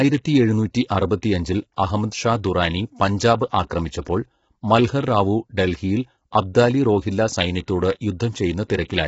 ആയിരത്തി എഴുന്നൂറ്റി അറുപത്തിയഞ്ചിൽ അഹ്മദ് ഷാ ദുറാനി പഞ്ചാബ് ആക്രമിച്ചപ്പോൾ, മൽഹർ റാവു ഡൽഹിയിൽ അബ്ദാലി റോഹില്ല സൈന്യത്തോട് യുദ്ധം ചെയ്യുന്ന തിരക്കിലായിരുന്നു.